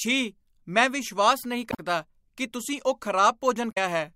ਛੀ! ਮੈਂ ਵਿਸ਼ਵਾਸ ਨਹੀਂ ਸਕਦਾ ਕਿ ਤੁਸੀਂ ਉਹ ਖ਼ਰਾਬ ਭੋਜਨ ਲਿਆ ਹੈ।